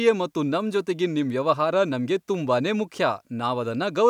ಮತ್ತು ನಮ್ಜೊತೆಗಿನ್ ನಿಮ್ ವ್ಯವಹಾರ ನಮ್ಗೆ ತುಂಬಾನೇ ಮುಖ್ಯ, ನಾವದನ್ನ